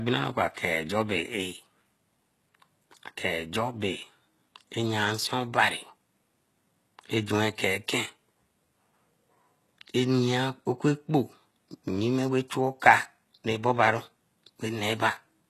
benaru kor kejor ae eer. Akejor eyansi obari, e juen eke eken eya eke ekpo yime ra chu oka ra bobaru neeba.